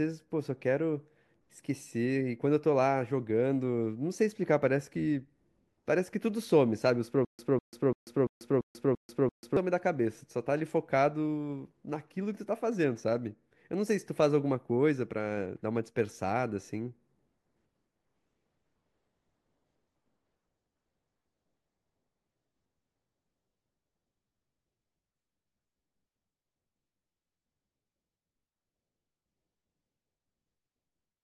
vezes, pô, só quero esquecer. E quando eu tô lá jogando, não sei explicar, parece que parece que tudo some, sabe? Os some da cabeça. Tu só tá ali focado naquilo que tu tá fazendo, sabe? Eu não sei se tu faz alguma coisa pra dar uma dispersada, assim.